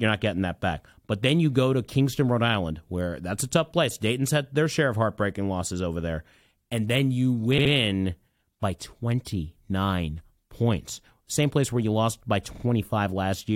you're not getting that back. But then you go to Kingston, Rhode Island, where that's a tough place. Dayton's had their share of heartbreaking losses over there. And then you win by 29 points same place where you lost by 25 last